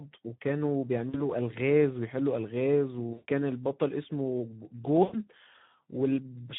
وكانوا بيعملوا ألغاز ويحلوا ألغاز وكان البطل اسمه جون والشخصية